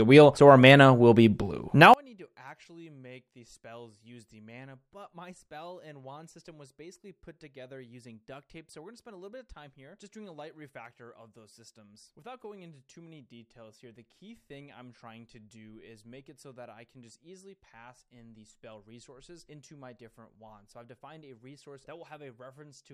the wheel. So our mana will be blue. Now I need to actually make these spells use the mana, but my spell and wand system was basically put together using duct tape. So we're gonna spend a little bit of time here just doing a light refactor of those systems. Without going into too many details here, the key thing I'm trying to do is make it so that I can just easily pass pass in the spell resources into my different wands. So I've defined a resource that will have a reference to